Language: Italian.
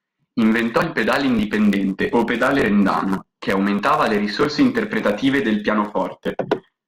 Inventò il "pedale indipendente", o "pedale Rendano", che aumentava le risorse interpretative del pianoforte.